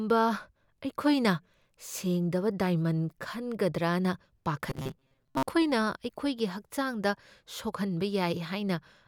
ꯑꯩꯈꯣꯏꯅ ꯁꯦꯡꯗꯕ ꯗꯥꯏꯃꯟ ꯈꯟꯒꯗ꯭ꯔꯅ ꯄꯥꯈꯠꯂꯤ꯫ ꯃꯈꯣꯏꯅ ꯑꯩꯈꯣꯏꯒꯤ ꯍꯛꯆꯥꯡꯗ ꯁꯣꯛꯍꯟꯕ ꯌꯥꯏ ꯍꯥꯏꯅ